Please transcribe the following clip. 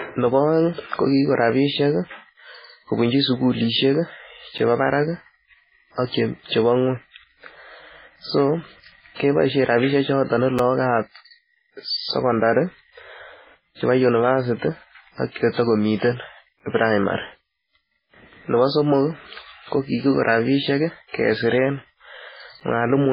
Nebo oeng ko kigiko rabishek kobunchi sugulisiek chebo barak ak chebo ng'weny. So keboisien rabishek chotet lagok ab sokondari, chebo university ak che togomiten primary nebo somok, ko kigiko rabishek kesiren mwalimuek